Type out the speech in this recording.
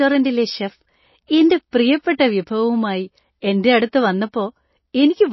റെസ്റ്റോറന്‍റിലെ chef എന്‍റെ പ്രിയപ്പെട്ട വിഭവവുമായി എന്‍റെ അടുത്ത് വന്നപ്പോഎനിക്ക്